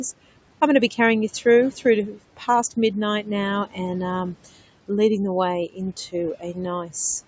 I'm going to be carrying you through, through to past midnight now and um, leading the way into a nice,